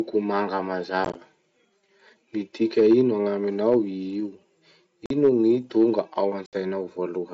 loko manga mazava. Midika ino gn'aminao io? Ino gny tonga antsainao voalohany?